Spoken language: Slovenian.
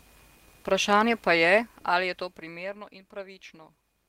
Vprašanje pa je, ali je to primerno in pravično.